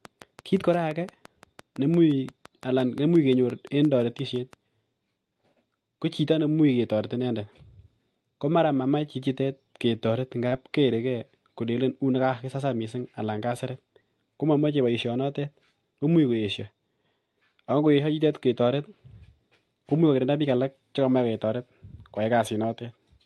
kiit kora akee neimuch kenyor en toretishet kochito neimuch ketoret inendet komara mamach chichitet ketoret ng'ab kerekee kolelen unee kakisasan mising alan kaseret, komomoche boishonotet koimuch koyesho ak koyesho chichitet ketoret komuch kokirinda biik alak chekimoe ketoret koyai kasinotet,